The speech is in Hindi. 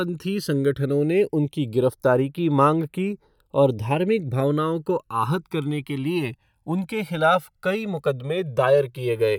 संगठनों ने उनकी गिरफ्तारी की मांग की, और धार्मिक भावनाओं को आहत करने के लिए उनके खिलाफ कई मुकदमे दायर किए गए।